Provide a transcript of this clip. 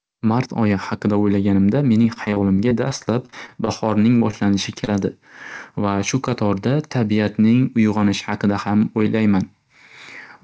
Mart oyi haqida o'ylaganimda mening hayolimga daslab bahorning boshlanishi keladi va shu qatorda tabiatning uyg'onish haqida ham o'ylayman.